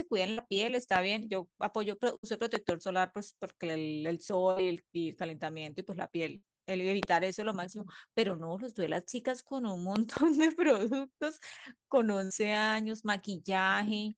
cuiden la piel, está bien. Yo apoyo pro- uso de protector solar pues porque el, el sol y el, y el calentamiento y pues la piel, el evitar eso es lo máximo. Pero no, los veo a las chicas con un montón de productos, con once años, maquillaje.